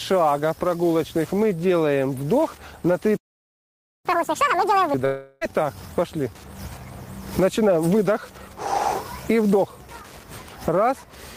шага прогулочных мы делаем вдох, на три прогулочных шага мы делаем выдох. так, пошли. Начинаем выдох и вдох. Раз,